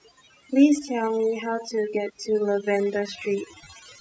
please tell me how to get to Lavender Street